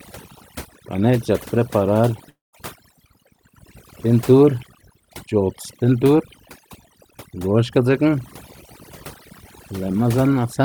gane'c̲h̲ c̲h̲ak preparar pintur c̲h̲ots pintur loxga dzekna lë'ma zen sen